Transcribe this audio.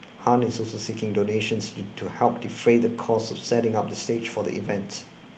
Han is also seeking donations to help defray the cost of setting up the stage for the event